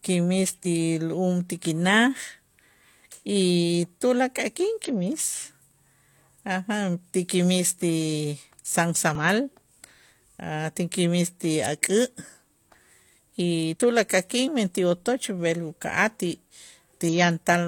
kimis ti lu'um ti kinaj y tulakal k'in kimis ti kimis ti sansamal a' ti ki mis ti ak'ä' y tulakal k'in men ti otoch b'el uka'aj ti- ti yantal